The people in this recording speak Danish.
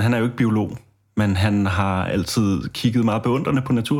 han er jo ikke biolog, men han har altid kigget meget beundrende på naturen.